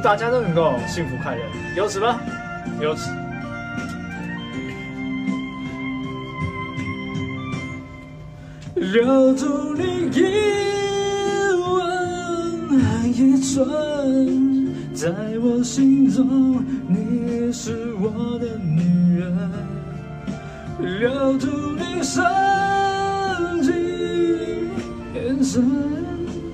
大家都能够幸福快乐。有此吗？有此。留住你一吻，还一寸，在我心中，你是我的女人。留住你深情，眼神。